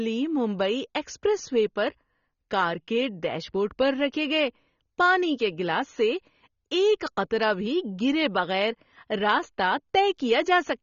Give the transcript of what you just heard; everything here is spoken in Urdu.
دہلی ممبئی ایکسپریس وے پر کار کے ڈیش بورڈ پر رکھے گئے پانی کے گلاس سے ایک قطرہ بھی گرے بغیر راستہ طے کیا جا سکتا